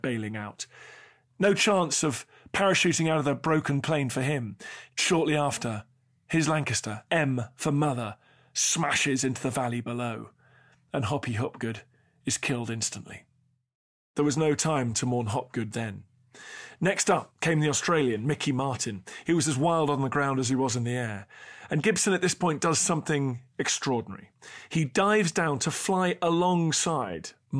bailing out. No chance of parachuting out of the broken plane for him. Shortly after, his Lancaster, M for mother, smashes into the valley below, and Hoppy Hopgood is killed instantly. There was no time to mourn Hopgood then. Next up came the Australian, Mickey Martin. He was as wild on the ground as he was in the air. And Gibson at this point does something extraordinary. He dives down to fly alongside